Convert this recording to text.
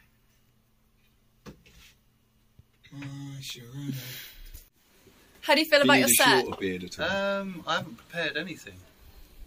How do you feel about your set? Um, I haven't prepared anything.